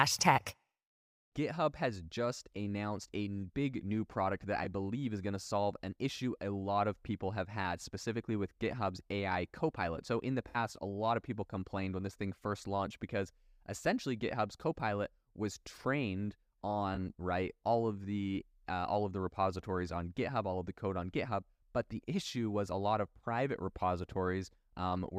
tech. GitHub has just announced a big new product that I believe is going to solve an issue a lot of people have had, specifically with GitHub's AI Copilot. So, in the past, a lot of people complained when this thing first launched because – essentially GitHub's Copilot was trained on right all of the uh, all of the repositories on GitHub, all of the code on GitHub. But the issue was a lot of private repositories um, were